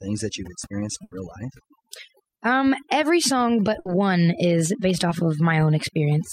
things that you've experienced in real life? Um, every song but one is based off of my own experiences